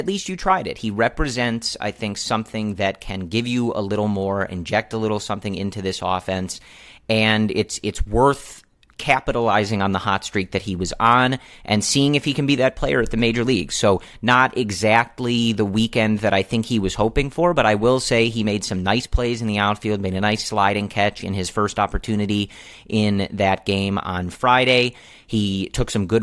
at least you tried it. He represents, I think, something that can give you a little more, inject a little something into this offense, and it's it's worth capitalizing on the hot streak that he was on and seeing if he can be that player at the major leagues. So, not exactly the weekend that I think he was hoping for, but I will say he made some nice plays in the outfield, made a nice sliding catch in his first opportunity in that game on Friday. He took some good